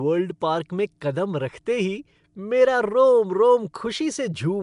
world park में कदम रखते ही मेरा रोम रोम खुशी से झूम